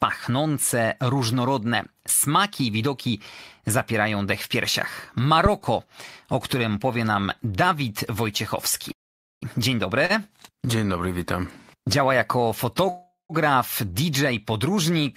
pachnące, różnorodne. Smaki i widoki zapierają dech w piersiach. Maroko, o którym powie nam Dawid Wojciechowski. Dzień dobry. Dzień dobry, witam. Działa jako fotograf, DJ, podróżnik,